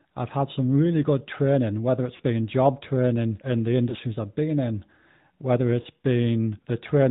I've had some really good training, whether it's been job training in the industries I've been in, whether it's been the training